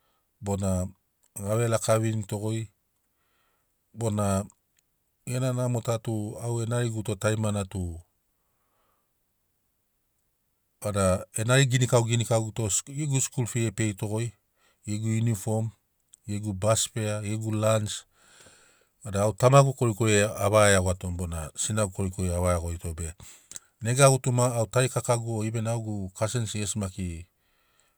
Bona gave laka vinitogoi bona gena namo ta tu a e nariguto tarima tu vada e nari ginikau gini kauguto skul gegu skul fi e pei togoi gegu uniform bas fea gegu lans vada au tamagu korikoriai a vaga iagoato bona sinagu korikoriai a vaga iagorito be nega gutuma au tarikakagu bona gegu kasens gesi maki